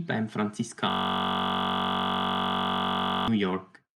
beim Franziskaner-Konvent New York.